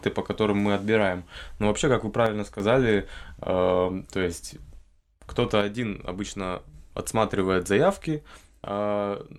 по которым мы отбираем. Но вообще, как вы правильно сказали, э, то есть кто-то один обычно отсматривает заявки, э,